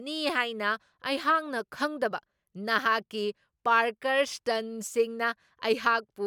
ꯍꯥꯏꯅ ꯑꯩꯍꯥꯛꯅ ꯈꯪꯗꯕ ꯅꯍꯥꯛꯀꯤ ꯄꯥꯔꯀꯔ ꯁ꯭ꯇꯟꯠꯁꯤꯡꯅ ꯑꯩꯍꯥꯛꯄꯨ